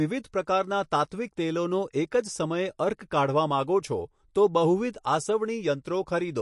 વિવિધ પ્રકારના તાત્ત્વિક તેલોનો એક જ સમયે અર્ક કાઢવા માંગો છો, તો બહુવિધ આસવણી યંત્રો ખરીદો.